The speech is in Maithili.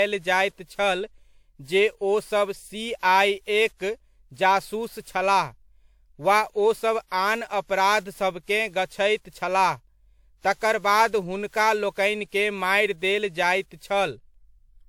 कयल जाइत छल जे ओसब सी.आइ.ए.'क जासूस छलाह, वा ओसभ आन अपराधसभकेँ गछैत छलाह, तकर बाद हुनका लोकनिकेँ मारि देल जाइत छल।